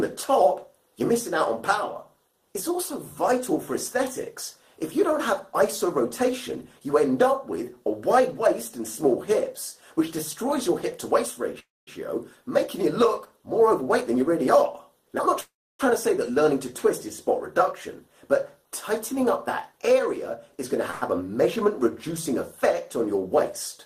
the top, you're missing out on power. It's also vital for aesthetics. If you don't have iso rotation, you end up with a wide waist and small hips which destroys your hip to waist ratio, making you look more overweight than you really are. Now, I'm not trying to say that learning to twist is spot reduction, but tightening up that area is going to have a measurement reducing effect on your waist.